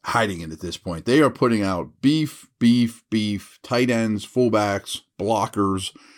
hiding it at this point. They are putting out beef, beef, beef, tight ends, fullbacks, blockers,